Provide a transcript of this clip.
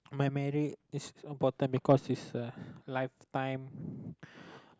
my marriage is important because it is a lifetime